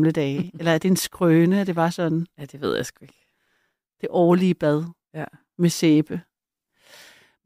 dage? Eller er det en skrøne, at det var sådan? Ja, det ved jeg sgu ikke. Det årlige bad ja. med sæbe.